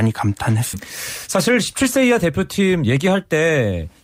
많이 감탄했습니다. 사실 17세 이하 대표팀 얘기할 때